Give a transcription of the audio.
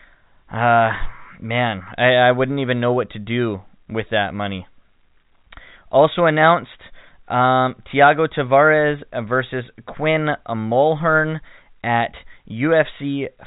Uh, man, I, I wouldn't even know what to do with that money. Also announced um, Thiago Tavares versus Quinn Mulhern at UFC